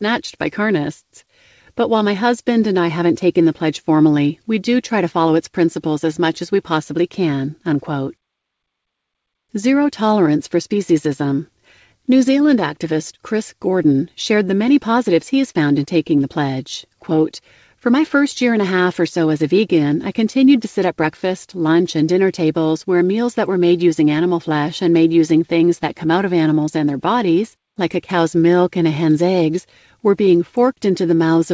snatched by carnists. But while my husband and I haven't taken the pledge formally, we do try to follow its principles as much as we possibly can. Unquote. Zero tolerance for speciesism. New Zealand activist Chris Gordon shared the many positives he has found in taking the pledge. Quote, for my first year and a half or so as a vegan, I continued to sit at breakfast, lunch, and dinner tables where meals that were made using animal flesh and made using things that come out of animals and their bodies like a cow's milk and a hen's eggs, were being forked into the mouths